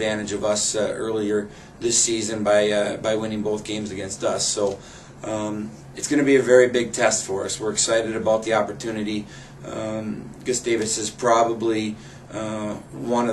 advantage of us uh, earlier this season by uh, by winning both games against us. So um, it's going to be a very big test for us. We're excited about the opportunity. Um, Gus Davis is probably. Uh, one of